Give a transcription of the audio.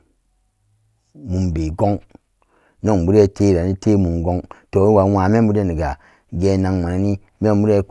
geon gon naubu den ileran imon gon ite to iba nexa membu dene ga membu den iko